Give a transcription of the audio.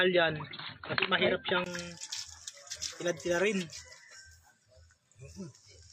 yan kasi mahirap siyang tilad-tila rin.